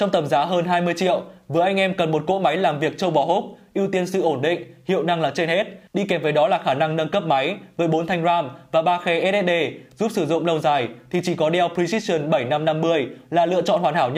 trong tầm giá hơn 20 triệu, vừa anh em cần một cỗ máy làm việc châu bò hốp, ưu tiên sự ổn định, hiệu năng là trên hết. Đi kèm với đó là khả năng nâng cấp máy với 4 thanh RAM và 3 khe SSD giúp sử dụng lâu dài thì chỉ có Dell Precision 7550 là lựa chọn hoàn hảo